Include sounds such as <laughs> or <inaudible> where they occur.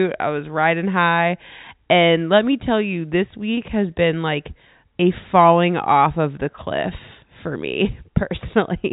I was riding high. And let me tell you, this week has been like a falling off of the cliff for me <laughs> personally.